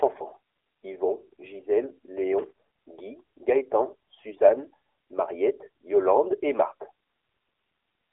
enfants: Yvon, Gisèle, Léon, Guy, Gaëtan, Suzanne, Mariette, Yolande et Marthe.